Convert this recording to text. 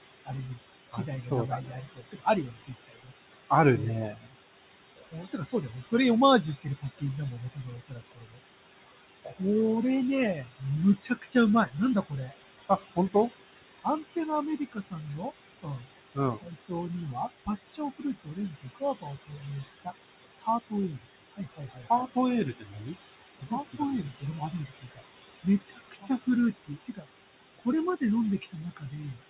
あれに機材の名前にありそう。と、ね、かあるよね、実際ね。あるね。えー、これ、とかそうだよね。それオマージュしてるパッケージだもんね、多分おそらくこれも。これね、むちゃくちゃうまい。なんだこれ。あ、本当アンテナアメリカさんの、うん、うん、サイトには、ファッションフルーツオレンジグアバを投入したタートエール。はいはいはい、はい、タートエールって何初めて聞いたハートエールって俺も初めて聞いためちゃくちゃフルーティーっていうかこれまで飲んできた中で